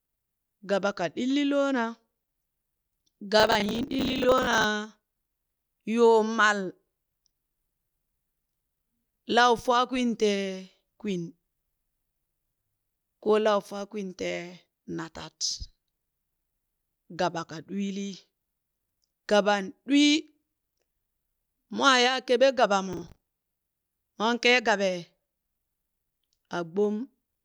Gaɓanka ɗilli loona, gaban yin ɗilli loona, yoon mal, lau faakwin tee kwin ko lau faakwin tee natad gaba ka ɗwiilii. Gaban ɗwii, mwaa yaa keɓe gaba mo mon kee gabee, a gbom,